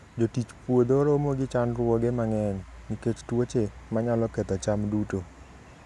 Jotich puodho romo gi chandruoge mang'eny nikech tuoche manyalo ketho cham duto.